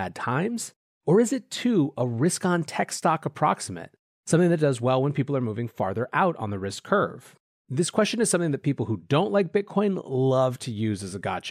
bad times? Or is it two, a risk on tech stock approximate, something that does well when people are moving farther out on the risk curve? This question is something that people who don't like Bitcoin love to use as a gotcha.